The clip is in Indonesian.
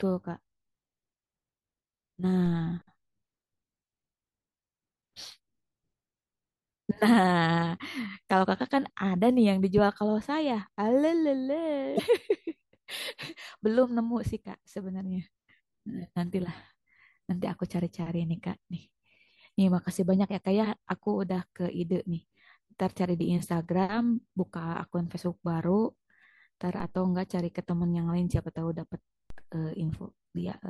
kak nah nah kalau kakak kan ada nih yang dijual kalau saya alelele belum nemu sih kak sebenarnya Nah, nanti Nanti aku cari-cari nih Kak nih. Nih makasih banyak ya Kak ya. Aku udah ke ide nih. Ntar cari di Instagram, buka akun Facebook baru, ntar atau enggak cari ke temen yang lain siapa tahu dapat info dia